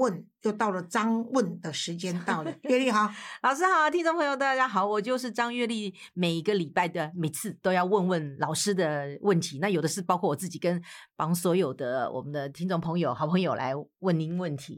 问，又到了张问的时间到了。月丽好，老师好，听众朋友大家好，我就是张月丽。每一个礼拜的每次都要问问老师的问题，那有的是包括我自己跟帮所有的我们的听众朋友好朋友来问您问题